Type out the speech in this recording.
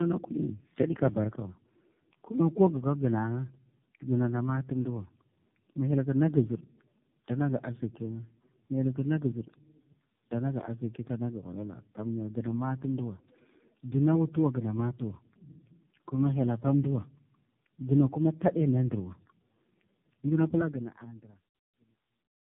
na kulini taɗi ka barkawa, kuma ko gika gina nga, gina na mati mdiwa, mi hyel ki nagi bzir ta nagi arziki, ta nagi matsala kamya gina mati mdiwa, duna wutiwa gina matiwa, kuma hyela pan mdiwa, gina kuma taɗenan ndirwa mdina pila gina an ndira gina an dirwa,